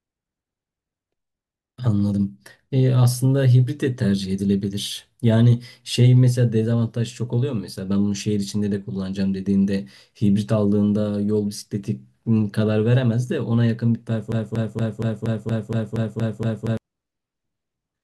Anladım. E, aslında hibrit de tercih edilebilir. Yani şey mesela dezavantaj çok oluyor mu? Mesela ben bunu şehir içinde de kullanacağım dediğinde hibrit aldığında yol bisikleti m, kadar veremez de ona yakın bir performans